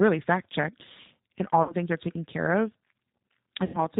really fact checked and all things are taken care of and halted.